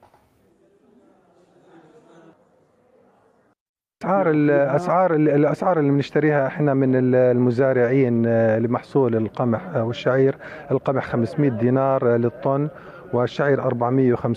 اسعار الاسعار الاسعار اللي بنشتريها احنا من المزارعين آه، لمحصول القمح والشعير القمح 500 دينار آه، للطن والشعير 450